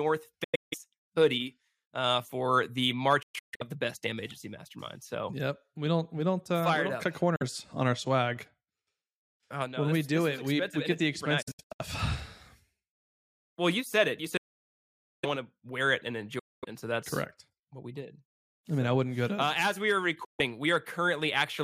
North Face hoodie uh, for the March retreat of the best damn agency mastermind. So yep, we don't we don't, uh, we don't cut corners on our swag. Oh no! When we do it, we, we get the expensive nice. stuff. Well, you said it. You said want to wear it and enjoy and so that's correct. What we did. I mean, I wouldn't go to. Uh, as we are recording, we are currently actually